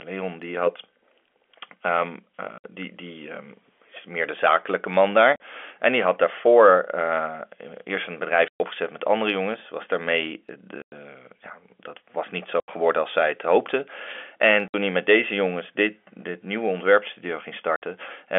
Leon, die had. Ehm, eh, die, die ehm, is meer de zakelijke man daar. En die had daarvoor eh, eerst een bedrijfje opgezet met andere jongens. Was daarmee, eh, de, ja, dat was niet zo geworden als zij het hoopte. En toen hij met deze jongens dit, dit nieuwe ontwerpstudio ging starten, hebben